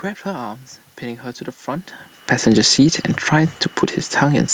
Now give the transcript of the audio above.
grabbed her arms pinning her to the front passenger seat and tried to put his tongue